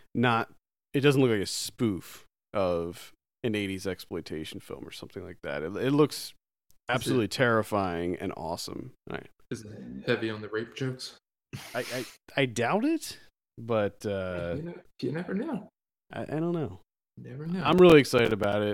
not it doesn't look like a spoof of an 80s exploitation film or something like that. It, it looks absolutely terrifying and awesome. I, is heavy on the rape jokes. I I, I doubt it, but uh, you, you never know. I, I don't know. never know. I'm really excited about it.